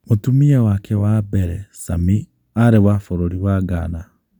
Mũtumia wake wa mbere, Sami, aarĩ wa bũrũri wa Ghana.